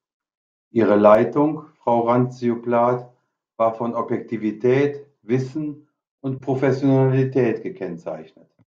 Ihre Leitung, Frau Randzio-Plath, war von Objektivität, Wissen und Professionalität gekennzeichnet.